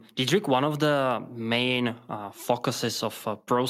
one of the main uh, focuses of uh, process